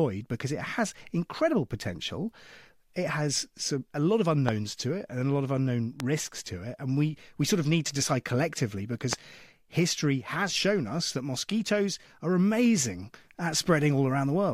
because it has incredible potential it has some, a lot of unknowns to it and a lot of unknown risks to it and we we sort of need to decide collectively because history has shown us that mosquitoes are amazing at spreading all around the world.